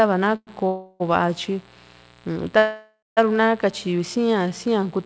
tava na ko va´a tyi taru nakatyi yu si´a si´a